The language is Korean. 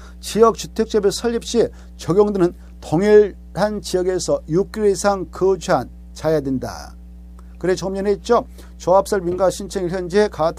지역 주택자의 설립 시 적용되는 동일한 지역에서 6개월 이상 거주한 자야 된다. 그래 전면했죠. 조합설 민가 신청일 현재 같은